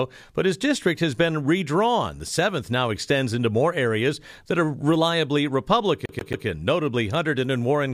but his district has been redrawn. The seventh now extends into more areas that are reliably Republican, notably Hunterdon and Warren